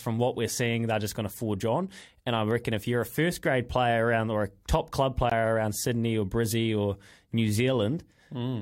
from what we're seeing, they're just going to forge on. And I reckon if you're a first grade player around or a top club player around Sydney or Brizzy or New Zealand, mm.